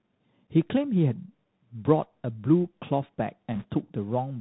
he claimed he had brought a blue cloth bag and took the wrong